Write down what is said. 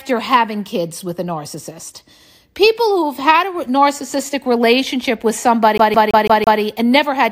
having kids with a narcissist. People who've had a narcissistic relationship with somebody and never had